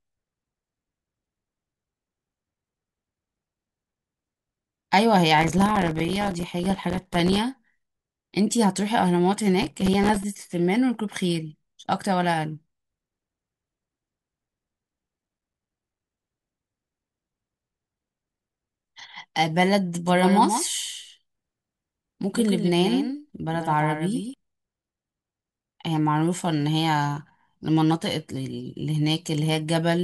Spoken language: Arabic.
ايوه هي عايز لها عربيه دي حاجه الحاجه التانية انتي هتروحي اهرامات هناك هي نزلة السمان وركوب خيل مش اكتر ولا اقل آه، بلد برا مصر ممكن لبنان بلد عربي هي معروفه ان هي المناطق اللي هناك اللي هي الجبل